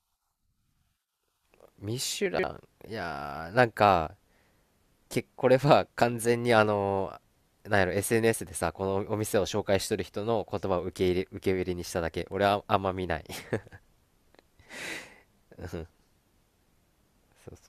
ミシュラン、いやー、なんか、け、これは完全にあの、なんやろ、SNS でさ、このお店を紹介しとる人の言葉を受け入れ、受け売りにしただけ。俺はあんま見ない。そうそ